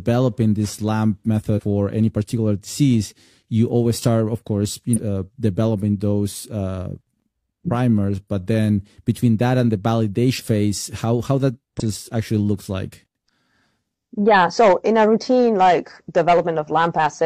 developing this LAMP method for any particular disease, you always start, of course, you uh, developing those uh, primers. But then between that and the validation phase, how how that process actually looks like? Yeah, so in a routine like development of LAMP assay,